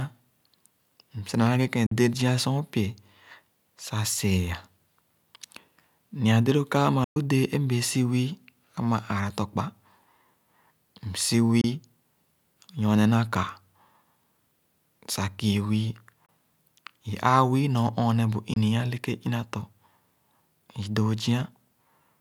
msi na ghe kén dẽ zia sõnpiè sah see-a. Nyi-a déé loo kaa ãmã déé mbee si wii sor maa aara tɔkpa. Msi wii, nyorne na ka sah kii wii. I ãã wii nyor ɔɔneh bu ini-ii eleké ina tɔ, i-dõõ zia,